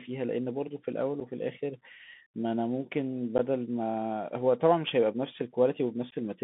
فيها لان برضو في الاول وفي الاخر ما انا ممكن بدل ما هو طبعا مش هيبقى بنفس الكواليتي وبنفس الماتيريال